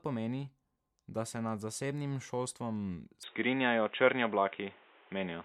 pomeni, da se nad zasebnim šolstvom zgrinjajo črni oblaki, menijo.